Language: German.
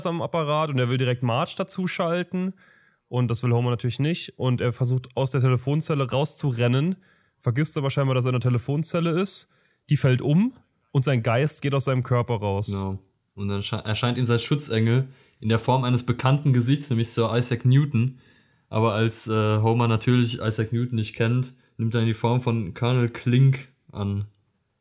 am Apparat und er will direkt March dazuschalten. Und das will Homer natürlich nicht. Und er versucht aus der Telefonzelle rauszurennen, vergisst aber scheinbar, dass er in der Telefonzelle ist. Die fällt um und sein Geist geht aus seinem Körper raus. Genau. Und dann erscheint ihm sein Schutzengel in der Form eines bekannten Gesichts, nämlich Sir Isaac Newton. Aber als äh, Homer natürlich Isaac Newton nicht kennt, nimmt er in die Form von Colonel Klink an.